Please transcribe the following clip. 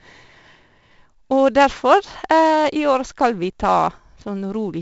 Og derfor, i år skal vi ta sånn rolig